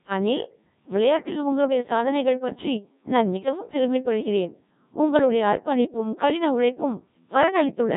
அனில், விளையாட்டில் உங்களுடைய சாதனைகள் பற்றி நான் மிகவும் பெருமைப்படுகிறேன். உங்களுடைய அர்ப்பணிப்பும் கடின உழைப்பும் பலனளித்துள்ளன.